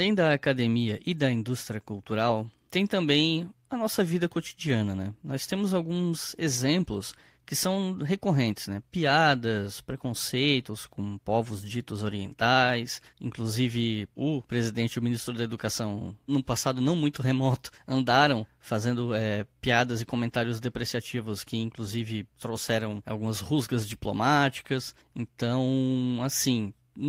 da academia e da indústria cultural, tem também a nossa vida cotidiana, né? Nós temos alguns exemplos que são recorrentes, né? Piadas, preconceitos com povos ditos orientais. Inclusive, o presidente e o ministro da Educação, num passado não muito remoto, andaram fazendo é, piadas e comentários depreciativos que, inclusive, trouxeram algumas rusgas diplomáticas. Então, assim, no